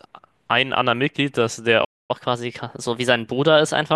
einem anderen Mitglied, das, der auch quasi so wie sein Bruder ist einfach.